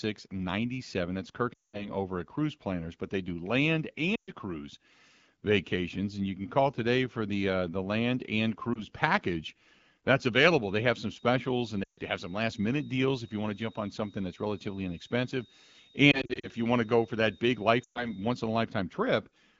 0697. That's Kirk over at Cruise Planners, but they do land and cruise vacations. And you can call today for the, uh, the land and cruise package that's available. They have some specials and have some last minute deals if you want to jump on something that's relatively inexpensive. And if you want to go for that big lifetime, once in a lifetime trip,